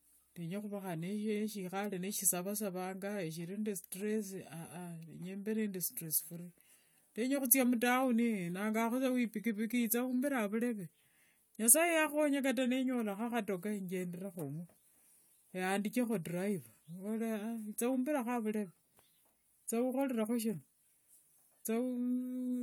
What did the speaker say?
shindenya huva handi nishihale, nisavasavanga eshiri nde stress nenya mbe stress- free, ndenya hutsia mtown nangangaho sa we ipikiipiki itsa onzire vureve, nyasaye ahonye kata nyoleho hatoka engenderehomo, yaandicheho driver, muvorera itse ombire avureve, itsa ohorereho shino, itsa